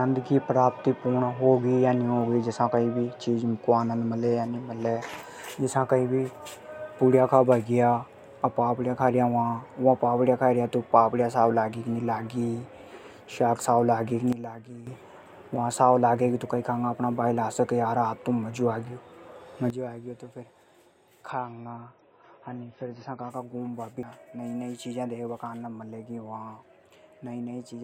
आनंद की प्राप्ति होगी या नी होगी। कई भी चीज को आनंद मले या नी मले। जसा कई भी पुड़िया खाबा ग्या तो साव लागी के नी लागी। साग साव लागी के नी लागी। साव लगेगी तो भायला से कांगा यार आज तो मजो आग्यो। जसा कई कई घूमबा भी तो नई नई चीजा मलेगी वा। नई नई चीजा